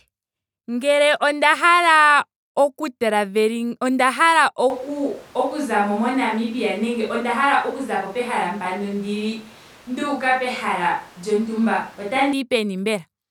ngele onda hala oku travelling onda hala oku- oku zamo mo namibia nenge onda hala okuzapo pehala mpoka ndili nduuka pehala lyontumba. otandiyi peni mbela?